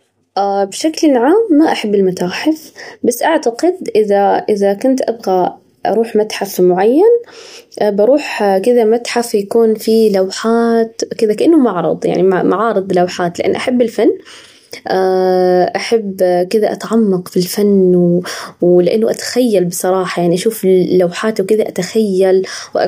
بشكل عام ما أحب المتاحف، بس أعتقد إذا إذا كنت أبغى أروح متحف معين، بروح كده متحف يكون في لوحات كده كأنه معرض يعني معارض لوحات، لأنه أحب الفن، أحب كده أتعمق في الفن ولأنه أتخيل بصراحة يعني أشوف لوحات وكده أتخيل،